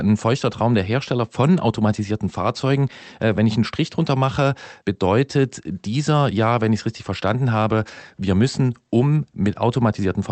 ein feuchter Traum der Hersteller von automatisierten Fahrzeugen. Äh, wenn ich einen Strich drunter mache, bedeutet dieser, ja, wenn ich es richtig verstanden habe, wir müssen, um mit automatisierten